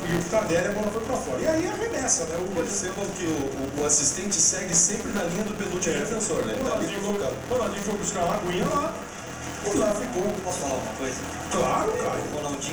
e o Tardelli, a bola foi para fora. E aí arremessa, né? O Percebam é. que o, o, assistente segue sempre na linha do penúltimo é. defensor, né? Ronaldinho, tá foi, Ronaldinho foi buscar uma aguinha lá, e lá ficou. Posso falar uma coisa? Claro, cara. O Ronaldinho,